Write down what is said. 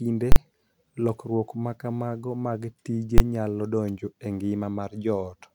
kinde, lokruok ma kamago mag tije nyalo donjo e ngima mar joot,